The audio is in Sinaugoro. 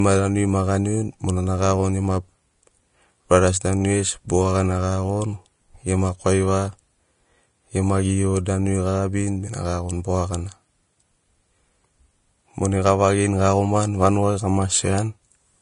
ma danuri ma ganiuni monana gaiagomani gema bradas danuri gesi boga gana gaiagoni gema kwaiva gema gio danuri gagabirini bena gaiagoni boga gana. Monai gavagini gaiagomani vanugai gama sheani